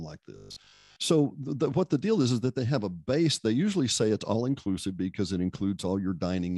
like this. So the, what the deal is is that they have a base. They usually say it's all inclusive because it includes all your dining